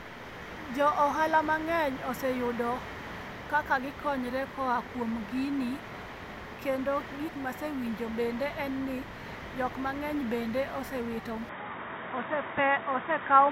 Jo ohala mang'eny oseyudo kaka gikonyre koa kuom gini kendo gik masewinjo bende en ni jok mang'eny bende osewito, osekaw